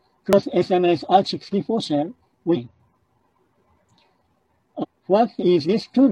cross SMS R64 shell we what is this tool